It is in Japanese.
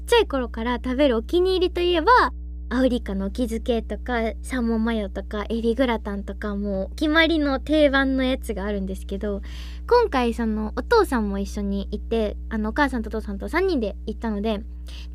ちゃい頃から食べるお気に入りといえばアフリカの木漬けとかサーモンマヨとかエビグラタンとかもう決まりの定番のやつがあるんですけど今回そのお父さんも一緒にいてあのお母さんとお父さんと3人で行ったので